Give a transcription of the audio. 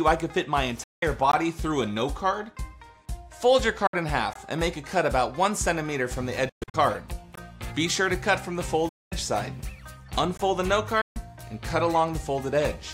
I could fit my entire body through a note card? Fold your card in half and make a cut about one centimeter from the edge of the card. Be sure to cut from the folded edge side. Unfold the note card and cut along the folded edge.